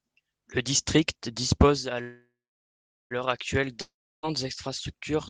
Le district dispose à l'heure actuelle d'importantes infrastructures